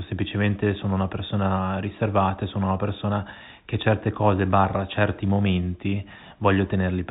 semplicemente sono una persona riservata, sono una persona che certe cose, barra certi momenti, voglio tenerli